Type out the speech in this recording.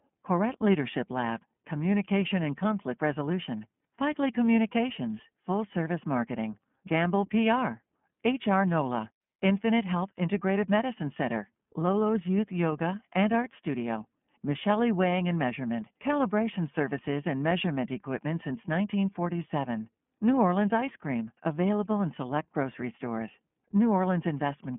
Corette Leadership Lab, Communication and Conflict Resolution, Feigley Communications, Full Service Marketing, Gamble PR, HR NOLA, Infinite Health Integrative Medicine Center, Lolo's Youth Yoga and Art Studio, Michelle Weighing and Measurement, Calibration Services and Measurement Equipment since 1947, New Orleans Ice Cream, available in select grocery stores, New Orleans Investment